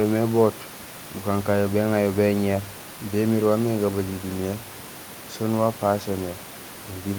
boot, gukaan yo béŋayo béñéér bémiir waamé gabajo duniyee, soon wa pasémé imbi